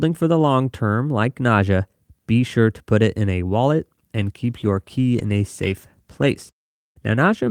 for the long term, like Naja, be sure to put it in a wallet and keep your key in a safe place. Now, Naja